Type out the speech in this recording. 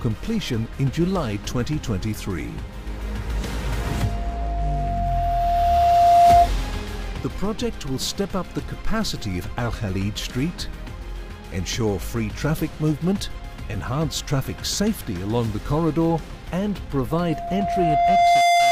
completion in July 2023. The project will step up the capacity of Al Khaleej Street, ensure free traffic movement, enhance traffic safety along the corridor and provide entry and exit